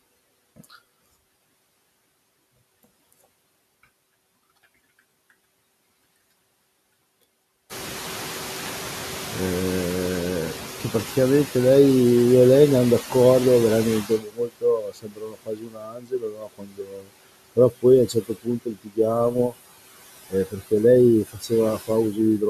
eh, che praticamente lei, io e lei andiamo d'accordo veramente molto, sembrano quasi un angelo, no? Quando, però poi a un certo punto litighiamo eh, perché lei faceva, fa uso di